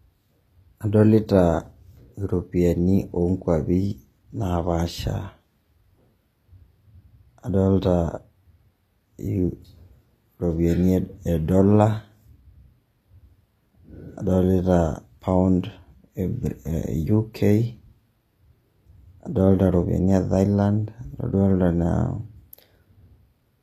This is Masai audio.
Adolita iropiyiani onkwapi napaasha. Adolta iropiyiani edola, nadolita Pound e UK, nadolta iropiyiani e Thailand, nadolta naa